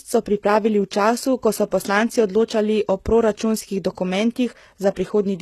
so pripravili v času, ko so poslanci odločali o proračunskih dokumentih za prihodnji